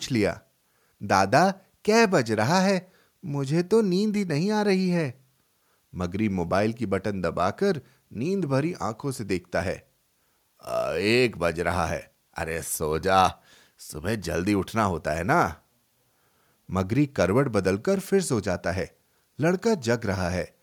लिया दादा क्या बज रहा है मुझे तो नींद ही नहीं आ रही है मगरी मोबाइल की बटन दबाकर नींद भरी आंखों से देखता है एक बज रहा है अरे सो जा सुबह जल्दी उठना होता है ना मगरी करवट बदलकर फिर सो जाता है लड़का जग रहा है